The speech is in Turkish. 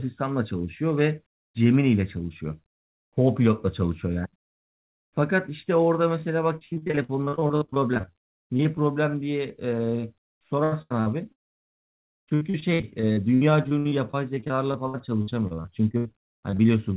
asistanla çalışıyor ve Gemini ile çalışıyor. Co-pilotla çalışıyor yani. Fakat işte orada mesela bak Çin telefonları orada problem. Niye problem diye e, sorarsan abi. Çünkü şey e, dünya ünlü yapay zekalarla falan çalışamıyorlar. Çünkü ha biliyorsun